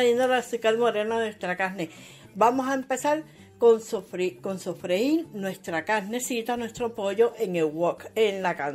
añadiendo el azúcar morena a nuestra carne. Vamos a empezar con, sofreír, nuestra carnecita, nuestro pollo en el wok, en la